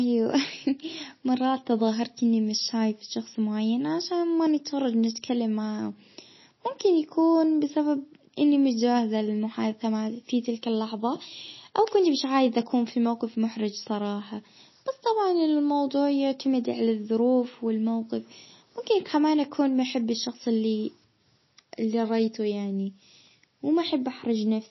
ايه صارلى هالبا مرات اه خاصة اه إذا كنت مش في مود إني